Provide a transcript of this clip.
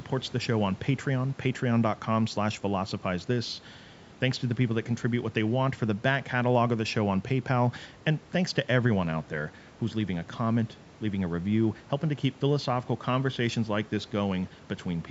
supports the show on Patreon, patreon.com slash philosophize this. Thanks to the people that contribute what they want for the back catalog of the show on PayPal. And thanks to everyone out there who's leaving a comment, leaving a review, helping to keep philosophical conversations like this going between